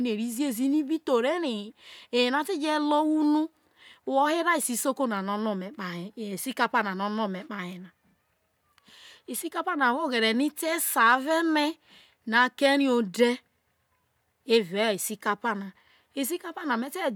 ibitho re ri hi eyena te je loho unu. Who erase isoko na no isicapana no ono ome kpahe na, isicapapa awo oghere no ote esa aro ene no a keri ode erao isicapapa, isicapapa na me te